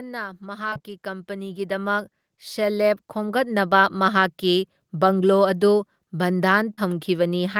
ꯃꯍꯥꯛꯀꯤ ꯀꯝꯄꯅꯤꯒꯤꯗꯃꯛ ꯁꯦꯜꯂꯦꯞ ꯈꯣꯝꯒꯠꯅꯕ ꯃꯍꯥꯛꯀꯤ ꯕꯪꯒ꯭ꯂꯣ ꯑꯗꯨ ꯕꯟꯙꯥꯟ ꯊꯝꯈꯤꯕꯅꯤ